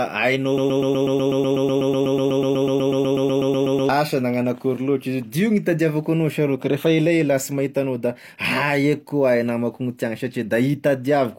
hainao asa nagnano akory loatry izy d'io gn'hitadiavako anao sha rô, ka rehefa elaela ah sy mahita anao da aia koa i namako igny hintiagna satria da hitadiaviko